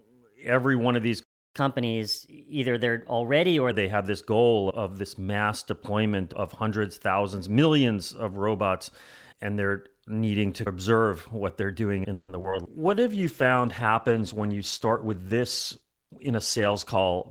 every one of these companies, either they're already or they have this goal of this mass deployment of hundreds, thousands, millions of robots and they're needing to observe what they're doing in the world. What have you found happens when you start with this in a sales call